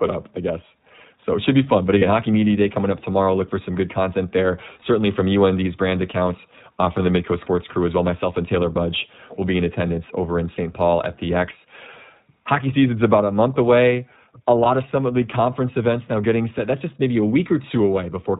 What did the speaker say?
put up, I guess. So it should be fun. But again, Hockey Media Day coming up tomorrow. Look for some good content there, certainly from UND's brand accounts, uh, from the Midco Sports crew as well. Myself and Taylor Budge will be in attendance over in St. Paul at the X. Hockey season's about a month away a lot of Summit League conference events now getting set. That's just maybe a week or two away before